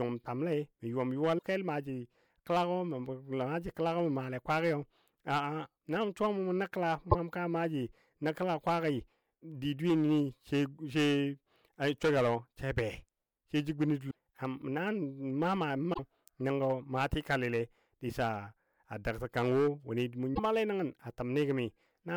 jungəm twamle mə yuwam yuwalle kel maaji kəlagɔ mə kel maaji kəlagɔ mə maalei kwagiyo a a nan suwa mou mʊ nəkəla yamu maa ka maaji nəkəla kwagi di dweyeni sai sogalɔ sai be sai jə guni dullo nan nəngɔ maa tikali lei disa dəgtə kang wo wʊnɨ mu lemale nəngən a təmni gəmi na